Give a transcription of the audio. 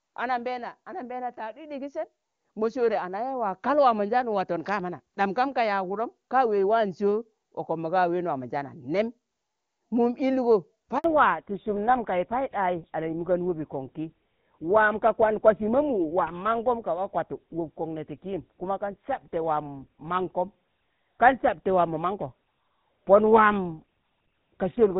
anambẹẹna, anambẹẹna taag ɗikɗigi sẹm, mọ soore anawai waa kal waamọnjaan, wu watọn kamana ɗam kam ka yaag wụdọm ka weej waan so? ọkọm mọ ka wa ween waamọnjaana nem. mum ilgo par wa, ti sum nam ka yi paiɗai, anaṇgimu kan wobi kọṇ ki waam ka kwan kwasi ma mu waam mankọm. ka waa kwatụ wop kọṇ nẹ ti kiim, kuma kan sabtẹ waam mankọm kan sabtẹ waa mọ mankọ, Pọn waam ka Selgo